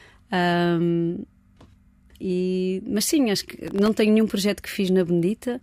Um, e, mas sim, acho que não tenho nenhum projeto que fiz na Bendita